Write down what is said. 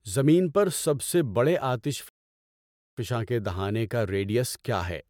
زمین پر سب سے بڑے آتش فشاں کے دہانے کا ریڈئیس کیا ہے۔